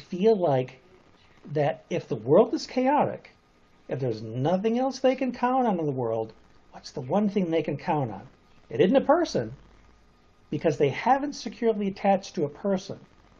feel like that if the world is chaotic, if there's nothing else they can count on in the world, what's the one thing they can count on? It isn't a person because they haven't securely attached to a person,